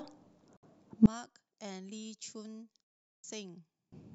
Mark and Lee Choon Seng